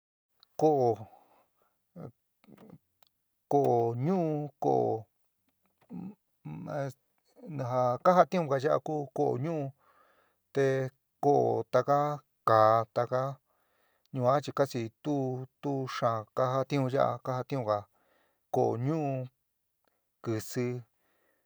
ko'o, ko'o ñu'u koo inka ja kajatiunga ya'a ku ko'o ñu'u te ko'o taka kaá taka ñua chi kasi tu tu xaán kajatiun ya'a kajatiun ko'o ñu'u, kisi,